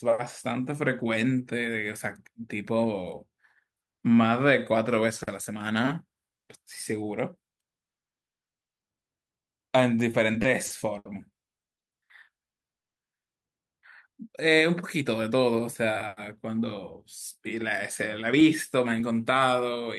bastante frecuente, o sea, tipo más de cuatro veces a la semana, estoy seguro, en diferentes formas. Eh, un poquito de todo, o sea, cuando s- y la, se la he visto, me han contado